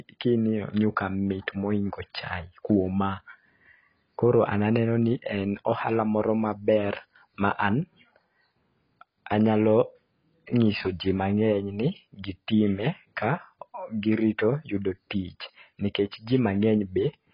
king'iyo nyuka mit moingo chai kuoma. Koro ana aneno ni en ohala moro maber ma ana anyalo ng'iso jii mang'eny ni gitime ka girito yudo tich nikech jii mang'eny be